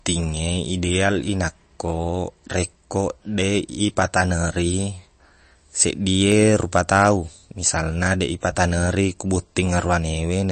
bottingnge, ideal i nakko- rekko deq ipataneri seddi e rupa tau. Misalna, deq ipataneri ku botting aruwanewe